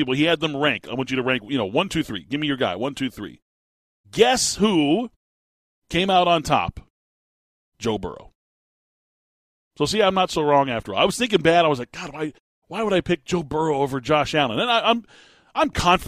people, he had them rank. I want you to rank, you know, one, two, three. Give me your guy. One, two, three. Guess who came out on top? Joe Burrow. So see, I'm not so wrong after all. I was thinking bad. I was like, God, why, why would I pick Joe Burrow over Josh Allen? And I, am I'm, I'm confident.